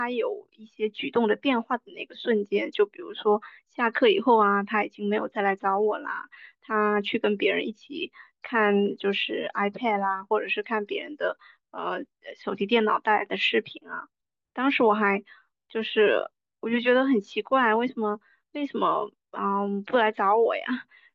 有一些举动的变化的那个瞬间，就比如说下课以后啊，他已经没有再来找我啦，他去跟别人一起看就是 iPad 啦，或者是看别人的呃手提电脑带来的视频啊，当时我还就是我就觉得很奇怪，为什么为什么嗯不来找我呀？